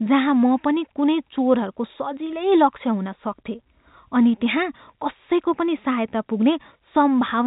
जहाँ म कुनै पनि चोरहरूको सजिलै लक्ष्य हुन सक्थेँ अनि त्यहाँ कसैको पनि सहायता पुग्ने सम्भावना